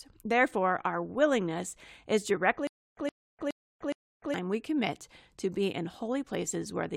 Therefore, our willingness is directly time we commit to be in holy places where